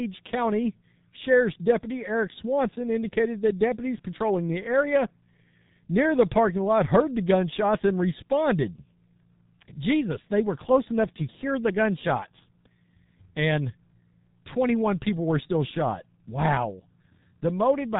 County Sheriff's Deputy Eric Swanson indicated that deputies patrolling the area near the parking lot heard the gunshots and responded. Jesus, they were close enough to hear the gunshots and 21 people were still shot. Wow. The motive